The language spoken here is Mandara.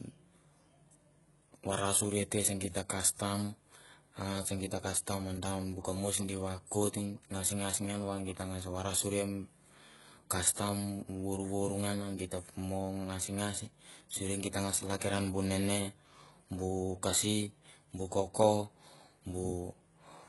geit a kastam daun bu kamois di vakoit ngas ngas ngan va git ta ngas varasuria mi kastam vorvor ngan a git ta mo ngasngas suri geit ta ngas lakiran bu nene. bu kasi. bu koko. bu